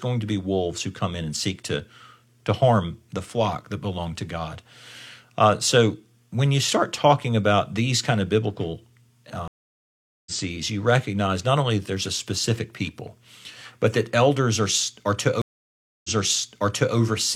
going to be wolves who come in and seek to, to harm the flock that belong to God. Uh, so when you start talking about these kind of biblical uh, emphases, you recognize not only that there's a specific people, but that elders are, are to oversee